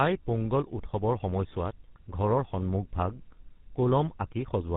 থাই পোংগল উৎসৱৰ সময়ছোৱাত ঘৰৰ সন্মুখভাগ কোলম আঁকি সজোৱা